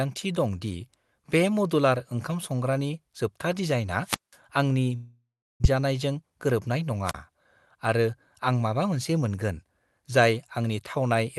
मोन्दांथि दं दि बे मदुलार ओंखाम संग्रानि जोबथा डिजाइनआ आंनि थिजानायजों गोरोबनाय नङा, आरो आं माबा मोनसे मोनगोन, जाय आंनि थावनाय